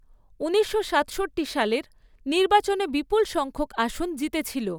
ঊনিশশো সাতষট্টি সালের, নির্বাচনে বিপুল সংখ্যক আসন জিতেছিল।